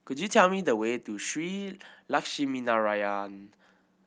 could you tell me the way to Shree Lakshminarayanan